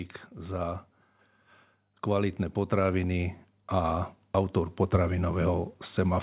za kvalitné potraviny a autor potravinového semaforu.